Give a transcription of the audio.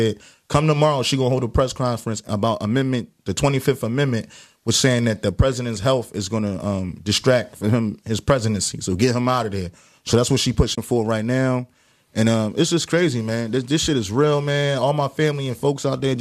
"Come tomorrow, she gonna hold a press conference about amendment, the twenty fifth amendment, was saying that the president's health is going to um, distract from him his presidency. So get him out of there. So that's what she pushing for right now. And um, it's just crazy, man. This, this shit is real, man. All my family and folks out there,